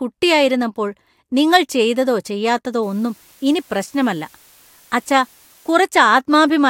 കുട്ടിയായിരുന്നപ്പോൾ നിങ്ങൾ ചെയ്തതോ ചെയ്യാത്തതോ ഒന്നും ഇനി പ്രശ്നമല്ല, അച്ഛാ. കുറച്ച് ആത്മാഭിമാനത്തോടെ